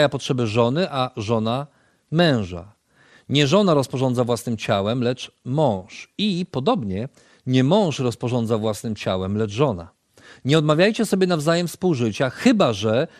potrzeby żony, a żona męża. Nie żona rozporządza własnym ciałem, lecz mąż. I podobnie nie mąż rozporządza własnym ciałem, lecz żona. Nie odmawiajcie sobie nawzajem współżycia, chyba że